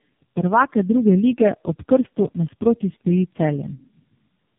Prvake druge lige ob krstu nasproti stoji Celje.